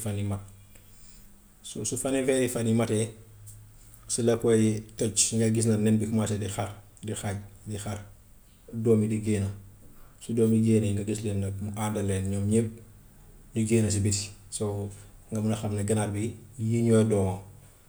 fan yi mat, su su fanweeri fan yi matee si la koy toj nga gis nag nen bi commencer di xar di xaaj di xar doom yi di génn, su doom yi génnee nga gis leen nag mu ànd leen ñoom ñëpp ñu génn si biti, so nga mun a xam ne ganaar bii yii ñooy doomam,